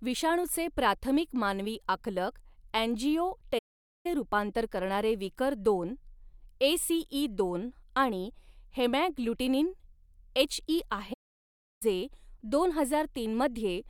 विषाणूचे प्राथमिक मानवी आकलक अँजिओटेन्सिनचे रुपांतर करणारे विकर दोन एसीईदोन आणि हेमॅग्लुटिनिन एचई आहेत, जे दोन हजार तीन मध्ये